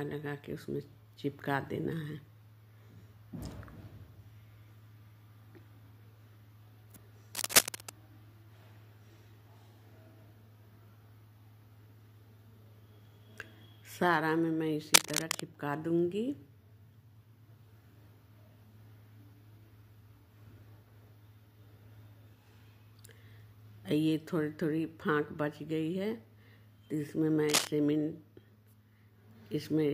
लगा के उसमें चिपका देना है सारा में मैं इसी तरह चिपका दूंगी ये थोड़ी थोड़ी फाँक बच गई है तो इसमें मैं सीमेंट इसमें